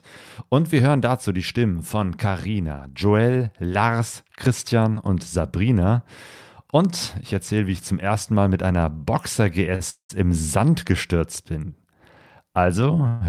und wir hören dazu die Stimmen von Karina, Joel, Lars, Christian und Sabrina. Und ich erzähle, wie ich zum ersten Mal mit einer Boxer GS im Sand gestürzt bin. Also